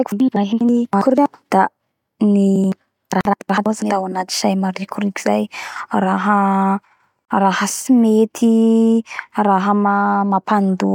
ny teny marikoriko iaho raha tsy mety raha mapandoa